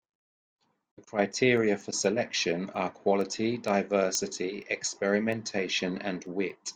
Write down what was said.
The criteria for selection are quality, diversity, experimentation and wit.